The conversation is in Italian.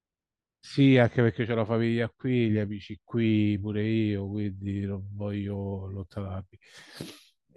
sì, anche perché c'ho la famiglia qui, gli amici qui, pure io, quindi non voglio lottarmi.